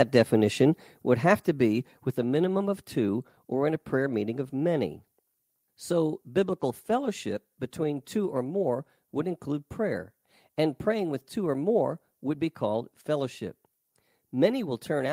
that definition would have to be with a minimum of two or in a prayer meeting of many. So, biblical fellowship between two or more would include prayer, and praying with two or more would be called fellowship. Many will turn